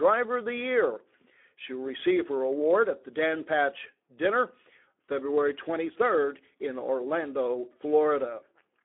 Driver of the Year. She will receive her award at the Dan Patch Dinner February 23rd in Orlando, Florida.